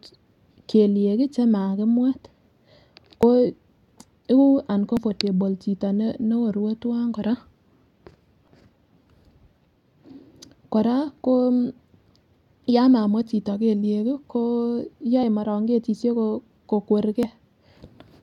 kelyek kii chekakimwet ko iko uncomfortable chito ne nekorur twan Koraa. Koraa ko yon mamwet chito kelyek kii ko yoe morongetishek kokwergee.